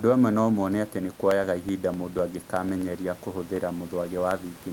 amwe no moone atĩ nĩ kuoyaga ihinda mũndũ angĩkamenyeria kũhũthĩra mũthwagi wa thitima.